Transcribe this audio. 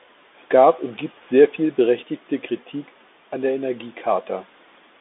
Es gab und gibt sehr viel berechtigte Kritik an der Energiecharta.